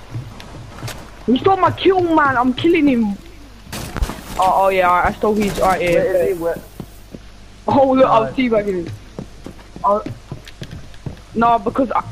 He stole my kill, man. I'm killing him. Oh, oh yeah, I stole his. Right oh, here. Where is he? Where? Oh, look, I was teabagging him. Uh, no, because